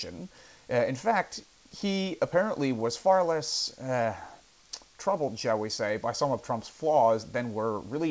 Uh, in fact, he apparently was far less uh, troubled, shall we say, by some of Trump's flaws than were really